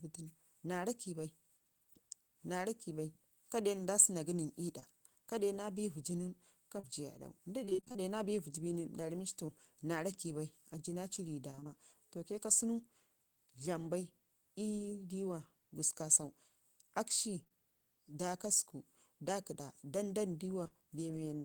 asbiti nən naa rrakai bai ka den nda sənna gə nən ii ɗaa ka dena bii vəjji nən to ka vəjji ii ɗau, ka dena bii vəjji be nən nda ramme ci to na rrakai bai sai kayi rii dama te kai ka sunu dlam bai, ii giwa giuku kasau, akshi daka səku daki ɗaa dan dandiwa bee mii wanda